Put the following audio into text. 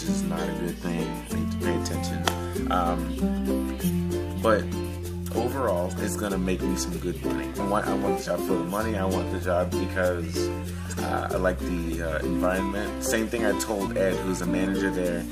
is not a good thing. I need to pay attention. Um, but overall, it's gonna make me some good money. I want, I want the job for the money. I want the job because uh, I like the uh, environment. Same thing I told Ed, who's a manager there.